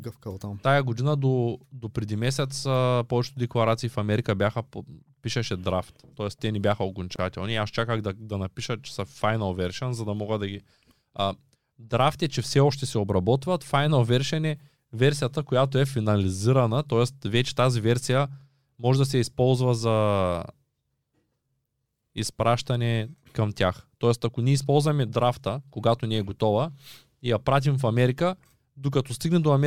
гъвкал там. Тая година до, до преди месец повечето декларации в Америка бяха, пишеше драфт. Тоест те ни бяха окончателни. Аз чаках да, да напиша, че са final version, за да мога да ги... А, драфт е, че все още се обработват. Final version е версията, която е финализирана. Тоест вече тази версия може да се използва за изпращане към тях. Тоест ако ние използваме драфта, когато ни е готова, и я пратим в Америка, докато стигне до